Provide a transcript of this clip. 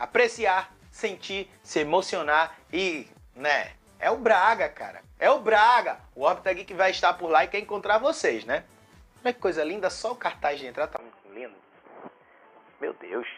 apreciar, sentir, se emocionar e, né, é o Braga, cara. É o Braga. O Órbita que vai estar por lá e quer encontrar vocês, né? Olha que coisa linda, só o cartaz de entrar tá muito lindo. Meu Deus.